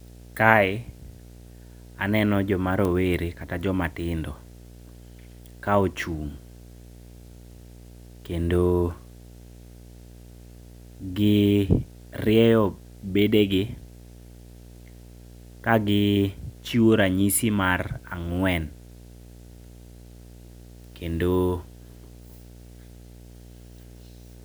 Kae aneno joma rowere kata jomatindo kaochung', kendo girieyo bedegi kagichiwo ranyisi mar ang'wen, kendo